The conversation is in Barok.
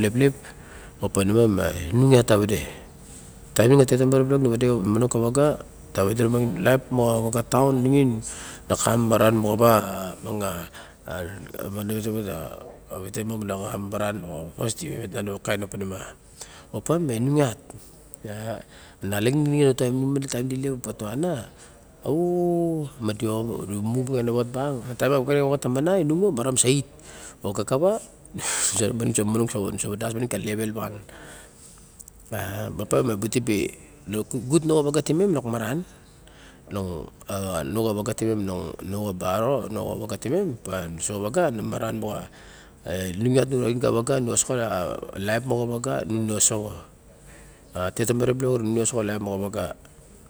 leplep. Opa mani ma ma inung iat ta vade. Taim inung a tetomare nu monong kava ga ta vade rumangin laip moxa waga taon nixin lokama maran, moxawa miang a a vite miang loka mamaran moxa wos di vel vet nan ma kain opa manima. Opa mai nung iat. A analaxin nixin ma dilep a bung patuana ma dimu a vexenawat bang, ka taim a vexena wat ta mana inung mong. A maram sa it. O kaka wa nu sa momonong o nu sa vadas baling ka level one. O pa ma e butibe iat noxavaga timem lok mamaran. Long a long noxawaga timem, long noxa barok noxawaga timem so xawaga lok maran moxa e nung iat nu raxin ka waga nu o so xo laip moxa waga nung nuosoxo. A tet tomare balok orin nuosoxo a laip mochawaga.